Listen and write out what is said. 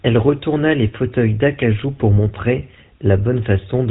Elle retourna les fauteuils d'acajou pour montrer la bonne façon de